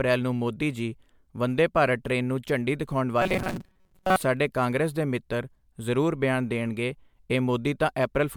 ਅਪ੍ਰੈਲ ਨੂੰ ਮੋਦੀ ਜੀ ਵੰਦੇ ਭਾਰਤ ਟ੍ਰੇਨ ਨੂੰ ਝੰਡੀ ਦਿਖਾਉਣ ਵਾਲੇ ਹਨ ਤਾਂ ਸਾਡੇ ਕਾਂਗਰਸ ਦੇ ਮਿੱਤਰ ਜ਼ਰੂਰ ਬਿਆਨ ਦੇਣਗੇ ਇਹ ਮੋਦੀ ਤਾਂ ਅਪ੍ਰੈਲ